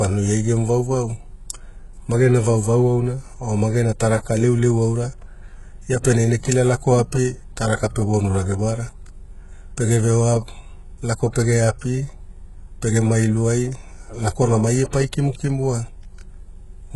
kwalana oi ai gemu vauvau, magena vauvau auna oo magena taraka leuleu aura, ia pene ene kila lako api, taraka pevonu rage wara. Pege veoa lako pege api, pegemai luai lakona maie pai kimukimua